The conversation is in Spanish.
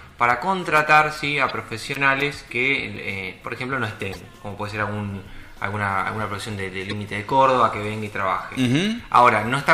para contratar a profesionales que, eh, por ejemplo, no estén, como puede ser algún, alguna, alguna profesión de, límite de Córdoba que venga y trabaje. Ahora, no está